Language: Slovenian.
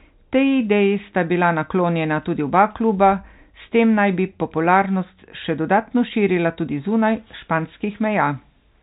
Tej ideji sta bila naklonjena tudi oba kluba, s tem naj bi popularnost še dodatno širila tudi zunaj španskih meja.